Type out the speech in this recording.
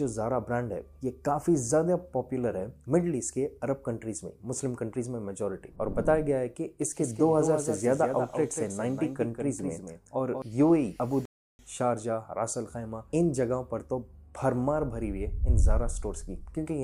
जो Zara brand है ये काफी ज्यादा पॉपुलर है मिडल ईस्ट के अरब कंट्रीज में मुस्लिम कंट्रीज में मेजोरिटी और बताया गया है कि इसके 2000 से ज्यादा आउटलेट्स हैं 90 कंट्रीज में और UAE Abu Sharjah Ras al Khaimah इन जगहों पर तो भरमार भरी हुई है इन जारा स्टोर्स की क्योंकि